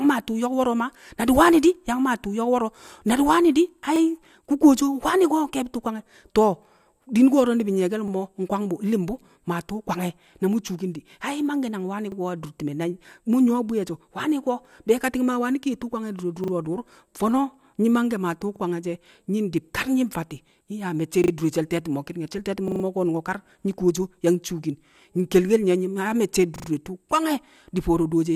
maa tu̱u̱ nyo̱k wo̱ro̱ maa, na di̱ wani di̱, yang maa tu̱u̱ nyo̱k wo̱ro̱, na di̱ wani di̱, ai, wani ko̱ ku̱ kuwoshi o nke̱e̱bi̱ tu̱u̱ kwange̱. To̱, din ko̱ro̱ ni̱bi̱ nyi̱ye̱ke̱l mo̱ nkwang bu̱, nli̱m bu̱, maa tu̱u̱ kwange̱ na mi̱ di̱ shuuukin di̱, ai mangke̱ nang wane ko adur ti̱me̱ nai̱. Mu̱ nyu̱wo̱ bwi̱ye̱ so̱, wane ko̱, be̱e̱kati̱ng maa wani̱ kiye tu̱u̱ kwange̱ adure du̱ro̱ du̱u̱r Fo̱no̱ nyi̱ mangke̱ maa tu̱u̱ kwange̱ she̱. Nyi̱ ndi̱b kar nyi̱ mfati̱, nyi̱ yaa me̱cce̱ dure she̱l te̱ti̱me̱ ki̱ni̱ng ẹ, she̱l te̱ti̱me̱ o̱ ko̱ kar nyi̱ kuwo so ysng shuukin. Mi̱ nkelkel nyẹ nyi̱ yaa me̱cce̱ dure tu̱u̱ kwange̱, di̱ fo̱o̱ro̱ dooshi